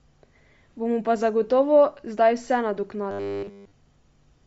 Bomo pa zagotovo zdaj vse nadoknadili!